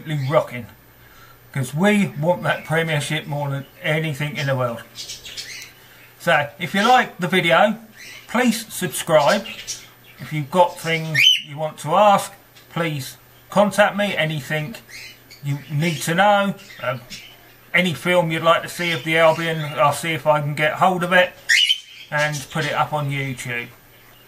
rocking because we want that Premiership more than anything in the world. So if you like the video, please subscribe. If you've got things you want to ask, please contact me. Anything you need to know. Um, any film you'd like to see of the Albion, I'll see if I can get hold of it and put it up on YouTube.